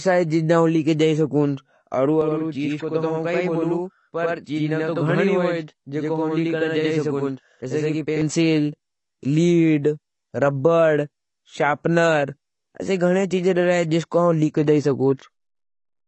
हज। जिस न हम ले के जाए सकूछ, अरु अरु चीज़ को तो हम काई बोलू, पर चीज़ न तो घणी होईज। जिस को हम ले के जाए सकूछ, जैसे की पेंसिल, लीड, रबड, शापनर, असे घणे चीज़े ले जिस को हम ले के जाए सकूछ।